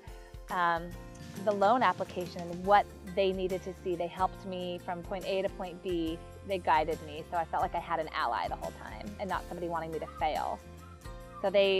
um, the loan application and what they needed to see. They helped me from point A to point B. They guided me, so I felt like I had an ally the whole time and not somebody wanting me to fail. So they,